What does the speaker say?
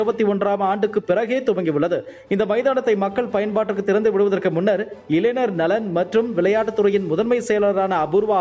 இருபத்தி ஒன்றாம் ஆண்டுக்கு பிறகே துவங்கியுள்ளது இந்த மைதானத்தை மக்கள் பயன்பாட்டிற்கு திறந்து விடுவதற்கு முன்னர் இளைஞர் நலன் மற்றும் விளையாட்டுத்துறையின் முதன்மை செயலரான அபூர்வா